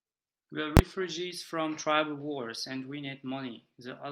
"We're refugees from the tribal wars, and we need money," the